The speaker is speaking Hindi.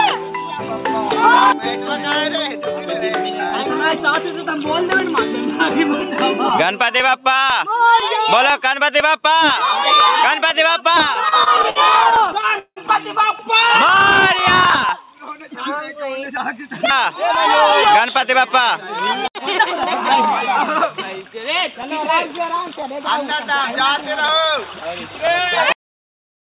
गणपति बापा बोलो गणपति बापा गणपति बापा गणपति बापा गणपति बापा अंदर जाते रहो